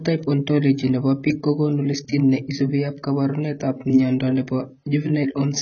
Phenotype Ontology ne po biik ko konu listiit ne isubiap kaabarunetap mnyando ne po Juvenile onset